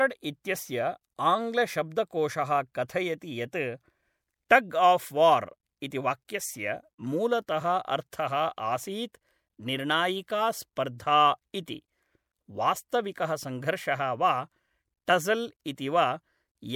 इत्यस्य आङ्ग्लशब्दकोशः कथयति यत् टग् आफ् वार् इति वाक्यस्य मूलतः अर्थः आसीत् निर्णायिका स्पर्धा इति, वास्तविकः संघर्षः वा टस्सल् इति वा,